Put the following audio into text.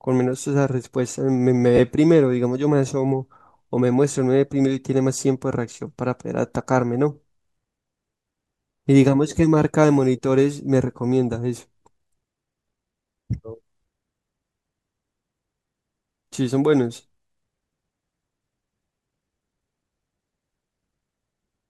con menos esas respuestas me, me ve primero, digamos, yo me asomo o me muestro, me ve primero y tiene más tiempo de reacción para poder atacarme, ¿no? Y digamos, ¿qué marca de monitores me recomienda eso? Sí, son buenos.